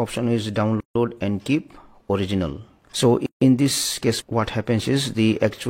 option is download and keep original so in this case what happens is the actual